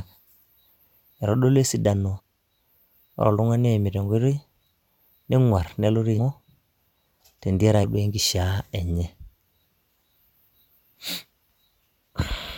Kitodolu esidano, ore oltung'ani oimita enkoitoi, neng'uar nelotu ainyiang'u tentiaraki etodua enkishaa enye.